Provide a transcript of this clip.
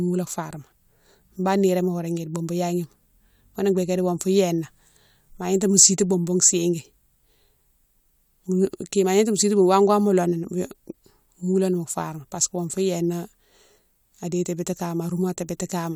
mo moulé farma bane niroma iwa riguide boubou yaguima, ghounné bigué idi wonfou yéde na ma gnata mo siti boubou sigui, ma gnata mo siti wame o wame mo lo ni mo moulani mo farma parce que wonfou yéde na a déti biti kama, aroumati biti kama,